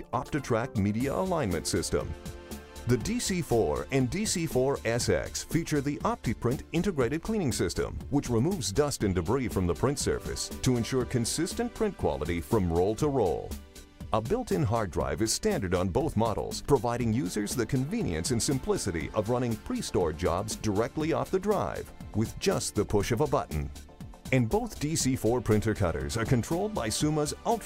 OptiTrack media alignment system. The DC4 and DC4SX feature the OptiPrint integrated cleaning system, which removes dust and debris from the print surface to ensure consistent print quality from roll to roll. A built-in hard drive is standard on both models, providing users the convenience and simplicity of running pre-stored jobs directly off the drive with just the push of a button. And both DC4 printer cutters are controlled by Summa's